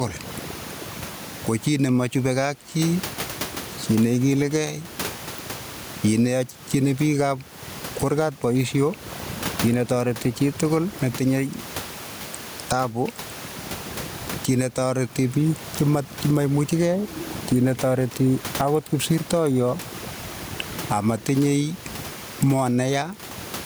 ko chii ne ma chupe kei ak chii, chii ne ikilikei, chii ne achini piik ap kuurkat paisho, chii ne toreti chii tukul netinyei tapu, chii nne toreti piik chemat che maimuchikei, chii netoreti akot kipsirtoyoo, amatinyei moo neya,